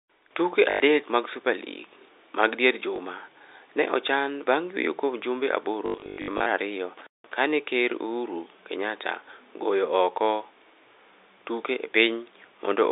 Tuke adek mag super league mag dier juma ne ochan bang yweyo kuom jumbe aboro e dwe mar ariyo kane Ker Uhuru Kenyatta ogoyo oko tuke e piny mondo